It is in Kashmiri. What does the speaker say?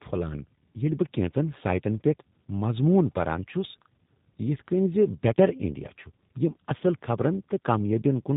پھۄلان ییٚلہ بہٕ کینژن سایٹن پیٹھ مضمون پران چھُس یتھ کٔنۍ زِ بیٹر انڈیا چھ، یم اصٕل خبرن تہٕ کامیٲبین کُن